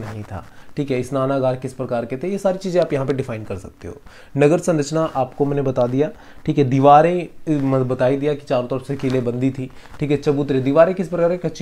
नहीं था ठीक है स्नानागार किस प्रकार के थे ये सारी चीज़ें आप यहाँ पे डिफाइन कर सकते हो नगर संरचना आपको मैंने बता दिया ठीक है दीवारें मतलब बताई दिया कि चारों तरफ से किलेबंदी थी ठीक है चबूतरे दीवारें किस प्रकार के कच्ची